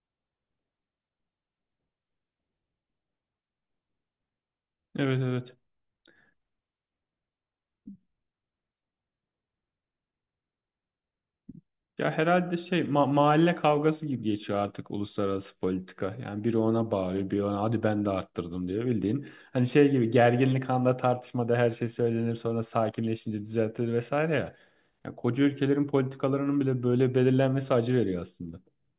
Evet evet. Ya herhalde şey ma- mahalle kavgası gibi geçiyor artık uluslararası politika. Yani biri ona bağırıyor, biri ona hadi ben de arttırdım diyor bildiğin. Hani şey gibi gerginlik anda tartışmada her şey söylenir sonra sakinleşince düzeltilir vesaire ya. Yani koca ülkelerin politikalarının bile böyle belirlenmesi acı veriyor aslında.